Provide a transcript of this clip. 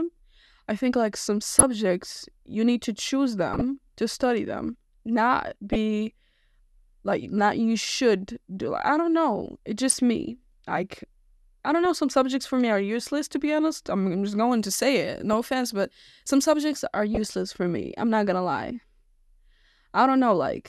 I think like some subjects you need to choose them to study them, not be like not you should do. Like, I don't know. It's just me. Like I don't know, some subjects for me are useless, to be honest. I'm, just going to say it. No offense, but some subjects are useless for me. I'm not going to lie. I don't know, like